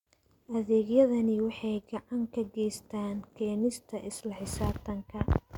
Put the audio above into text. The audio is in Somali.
Adeegyadani waxay gacan ka geystaan ??keenista isla xisaabtanka.